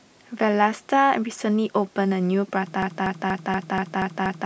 Vlasta recently opened a new Prata